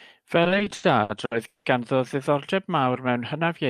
Fel ei dad, roedd ganddo ddiddordeb mawr mewn